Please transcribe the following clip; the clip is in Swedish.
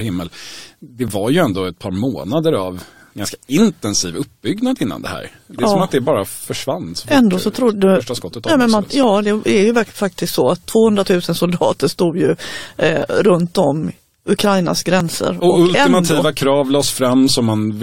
himmel. Det var ju ändå ett par månader av ganska intensiv uppbyggnad innan det här. Det är ja. som att det bara försvann så Ändå så trodde, första skottet nej, men man, Ja, det är ju faktiskt så att 200 000 soldater stod ju eh, runt om Ukrainas gränser. Och, och ultimativa ändå... krav lades fram som man